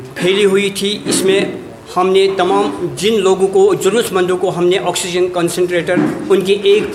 फैली हुई थी इसमें हमने तमाम जिन लोगों को ज़रूरतमंदों को हमने ऑक्सीजन कंसनट्रेटर उनके एक